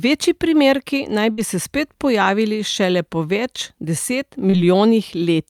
Večji primerki naj bi se spet pojavili šele po več deset milijonih